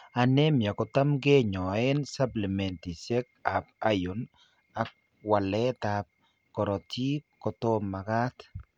Anaemia kotam kinyoeen supplementisiek ab iron ak waleet ab korotik kotomakaat